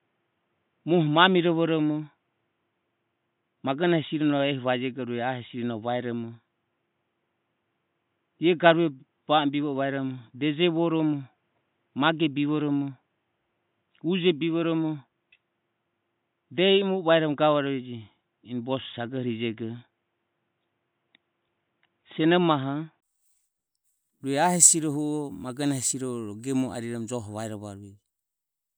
Muoho mamirovoromo magonaho hesi rino ehi vajego rue ae hesi rino ehi vaeromo ie garue ba amo bivo vaeromo deje vuoromo mage bivoromo uje bivoromo de i o mu e vaeromo gavarueje eni boso sagohorijego siono maho rue ae hesi rohu o mago nahe o ro gemuore ari romo joho vaerovarueje.